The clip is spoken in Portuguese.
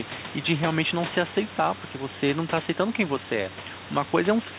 e de realmente não se aceitar, porque você não está aceitando quem você é. Uma coisa é um